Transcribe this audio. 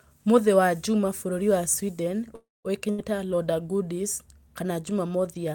Mũthĩ wa njuuma bũrũri wa Sweden ũĩkaine ta "Lördagsgodis" kana jumamothi ya